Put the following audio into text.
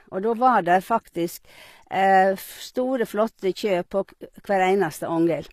Og da var der faktisk f store, flotte kjø på k hver eneste angel.